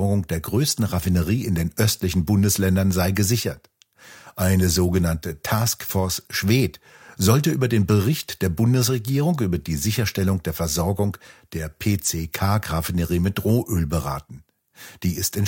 der größten Raffinerie in den östlichen Bundesländern sei gesichert. Eine sogenannte Taskforce Schwed sollte über den Bericht der Bundesregierung über die Sicherstellung der Versorgung der PCK-Raffinerie mit Rohöl beraten. Die ist in